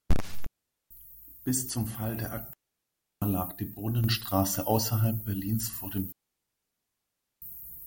Bis zum Fall der Akzisemauer lag die Brunnenstraße außerhalb Berlins vor dem